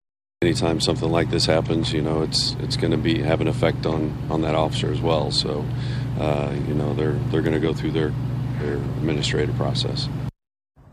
Anytime something like this happens, you know, it's it's going to be have an effect on on that officer as well. So, uh, you know, they're they're going to go through their their administrative process.